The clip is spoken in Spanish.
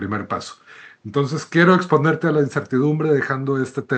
primer paso. Entonces, quiero exponerte a la incertidumbre dejando este